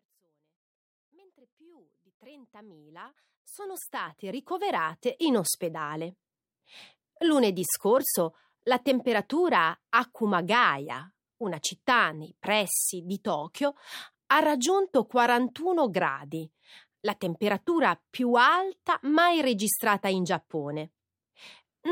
persone, mentre più di 30.000 sono state ricoverate in ospedale. Lunedì scorso la temperatura a Kumagaya, una città nei pressi di Tokyo, ha raggiunto 41 gradi, la temperatura più alta mai registrata in Giappone.